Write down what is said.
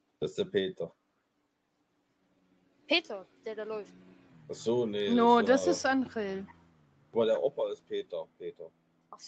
Das ist der Peter. Peter, der da läuft. Ach so, nee. No, das, das ist Angel. Aber der Opa ist Peter, Peter. Ach